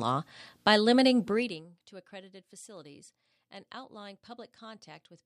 law by limiting breeding to accredited facilities and outlawing public contact with